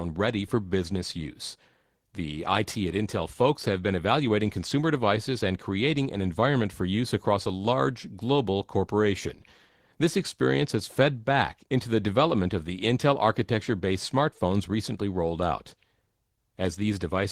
ready for business use. The IT at Intel folks have been evaluating consumer devices and creating an environment for use across a large global corporation. This experience has fed back into the development of the Intel architecture based smartphones recently rolled out. As these devices